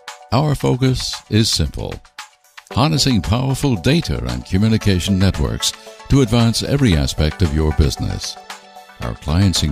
Our focus is simple harnessing powerful data and communication networks to advance every aspect of your business. Our clients